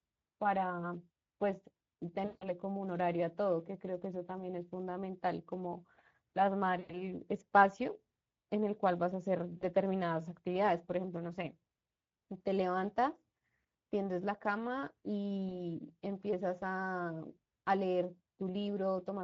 para, pues, tenerle como un horario a todo, que creo que eso también es fundamental, como plasmar el espacio en el cual vas a hacer determinadas actividades. Por ejemplo, no sé, te levantas tiendes la cama y empiezas a, a leer tu libro